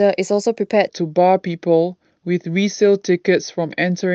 is also prepared to bar people with resale tickets from entering the